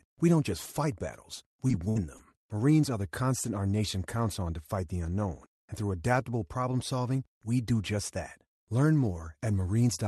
we don't just fight battles, we win them. Marines are the constant our nation counts on to fight the unknown. And through adaptable problem solving, we do just that. Learn more at marines.com.